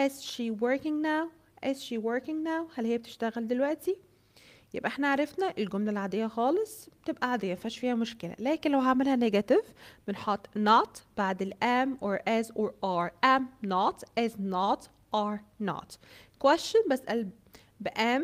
is she working now is she working now هل هي بتشتغل دلوقتي يبقى احنا عرفنا الجملة العادية خالص بتبقى عادية فش فيها مشكلة لكن لو هعملها نيجاتيف بنحط not بعد ال am or as or are am not is not are not question بسأل بام